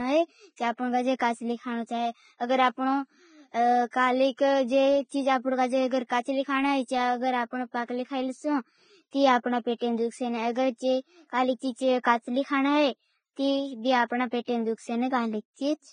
पाक लिखालेजे, ते आपना पेटे में दुखें।